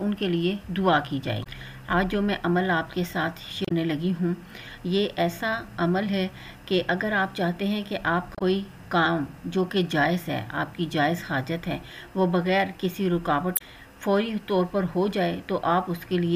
उनके लिए दुआ की जाएगी आज जो मैं अमल आपके साथ शेयर करने लगी हूँ ये ऐसा अमल है कि अगर आप चाहते हैं कि आपका कोई काम जो कि जायज़ है आपकी जायज़ हाजत है वो बग़ैर किसी रुकावट फौरी तौर पर हो जाए तो आप उसके लिए